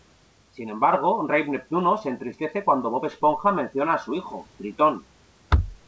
Sin embargo, rey Neptuno se entristece cuando Bob Esponja menciona a su hijo, Tritón.